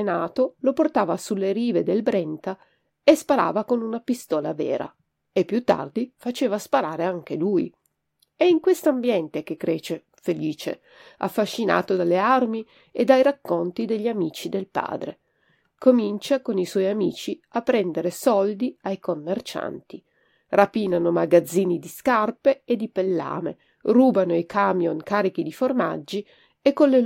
Renato lo portava sulle rive del Brenta e sparava con una pistola vera e più tardi faceva sparare anche lui. È in questo ambiente che cresce Felice, affascinato dalle armi e dai racconti degli amici del padre comincia con i suoi amici a prendere soldi ai commercianti. Rapinano magazzini di scarpe e di pellame, rubano i camion carichi di formaggi e con le